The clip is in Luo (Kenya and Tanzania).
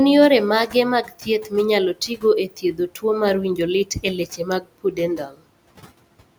yore mage mag thieth minyalo tigo e thiedho tuo mar winjo lit e leche mag pudendal ?